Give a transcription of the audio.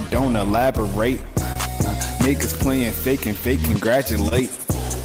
but don't elaborate. Uh, niggas playing fake and fake, congratulate.